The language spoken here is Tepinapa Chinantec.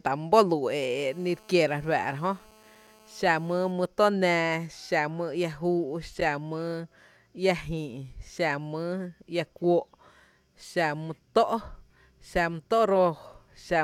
tá’ mý boluu’ e re ‘ní re kiera re fáá’ra jö, xa mý tó nⱥⱥ, xa mý ia júú, xa mý iá jïï’, xa mý iá kuóó’, xa mý tó’, xa mý tó’ roo, xa